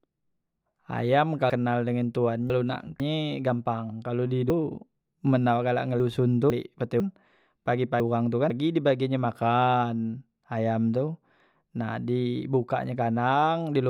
Ayam kalo nak kenal dengan tuan nye gampang, kalu di dusun tu men nak galak melik pete wang tukan pagi- pagi di baginye makan ayam tu, nah di bukanyo kendang di